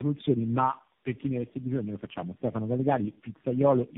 introduzioni, ma per chi ne avesse bisogno lo facciamo. Stefano Callegari, pizzaiolo,